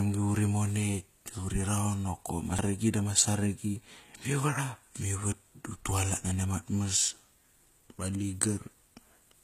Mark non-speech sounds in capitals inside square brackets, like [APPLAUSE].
uri monekt, uri raon nokop. Ma sarang dama sorang gi [UNINTELLIGIBLE] ma ivat, utualat nani amat mas, ma ligar